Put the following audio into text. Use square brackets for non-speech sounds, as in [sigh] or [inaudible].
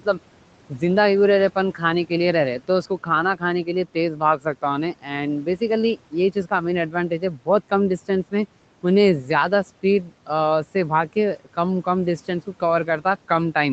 زندہ رہنے۔ اپن کھانے کے لیے رہتے، تو کھانا کھانے کے لیے تیز بھاگ سکتا۔ بیسکلی۔ یہی چیز کا انہیں ایڈوانٹیج ہے، کمی دوری میں زیادہ سپیڈ سے بھاگ کے کم سے کم دوری [hesitation] طے کرنے کے لیے کم ٹائم